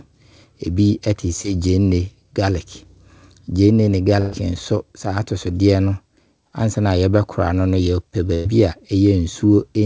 Bi te sɛ gyeene, 'garlic' Gyeene ne 'garlic, nso saa atosodeɛ no ansa na yɛbɛ kora no no yɛpɛ baabi ɛyɛ nsuo